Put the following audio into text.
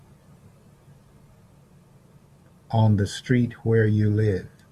On the street where you live.